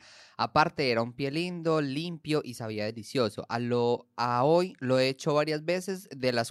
Aparte era un pie lindo, limpio y sabía delicioso. A, lo, a hoy lo he hecho varias veces, de las